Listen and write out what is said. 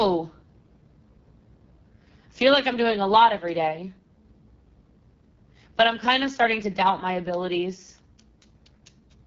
whoa, I feel like I'm doing a lot every day, but I'm kind of starting to doubt my abilities